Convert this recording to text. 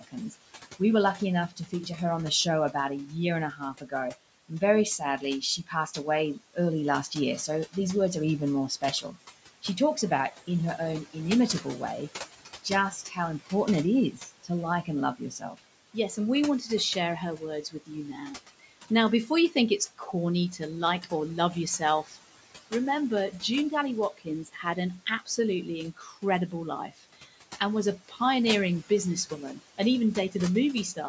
Watkins. We were lucky enough to feature her on the show about a year and a half ago, and very sadly, she passed away early last year, so these words are even more special. She talks about, in her own inimitable way, just how important it is to like and love yourself. Yes, and we wanted to share her words with you now. Now, before you think it's corny to like or love yourself, remember June Dally Watkins had an absolutely incredible life and was a pioneering businesswoman and even dated a movie star.